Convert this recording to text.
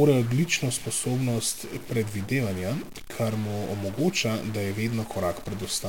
odlično sposobnost predvidevanja, kar mu omogoča, da je vedno korak pred